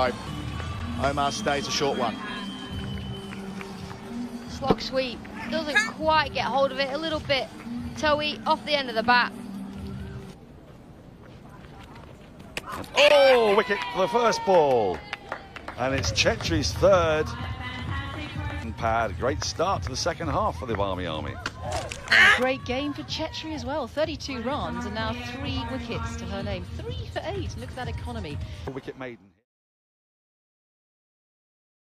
Omar stays a short one slog sweep. Doesn't quite get hold of it, a little bit toey off the end of the bat. Oh, wicket for the first ball. And it's Chhetri's third. Pad, great start to the second half for the Barmy Army. great game for Chhetri as well. 32 runs and now three wickets to her name. Three for eight. Look at that economy. Wicket maiden here.